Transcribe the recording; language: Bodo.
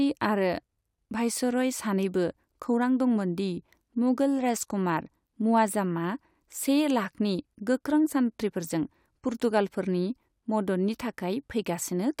आरो भायसरय सानैबो खौरां दंमोन दि मुगल राजकुमार मुआज्जामा से लाखनि गोख्रों सान्थ्रिफोरजों पुर्तगालफोरनि मददनि थाखाय फैगासिनो